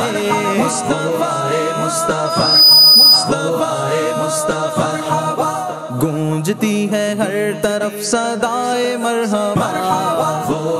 آئے مصطفیٰ مصطفیٰ مصطفیٰ مصطفیٰ گونجتی ہے ہر طرف صدائے مرحبا وہ